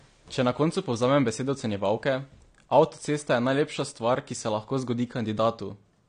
Če na koncu povzamem besede ocenjevalke: "Avtocesta je najlepša stvar, ki se lahko zgodi kandidatu.